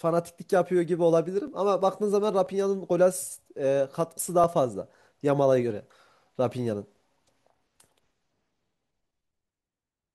fanatiklik yapıyor gibi olabilirim ama baktığın zaman Rafinha'nın gol asist e, katkısı daha fazla Yamal'a göre. Rafinha'nın.